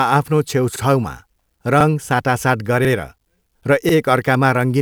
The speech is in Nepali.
आफ्नो छेउछाउमा रङ साटासाट गरेर र एकअर्कामा रङ्गीन